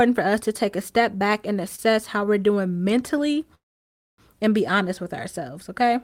for us to take a step back and assess how we're doing mentally and be honest with ourselves, okay?